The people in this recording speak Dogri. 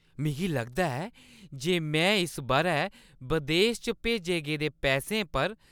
मिगी लगदा ऐ जे में इस बʼरै बदेस च भेजे गेदे पैसें उप्पर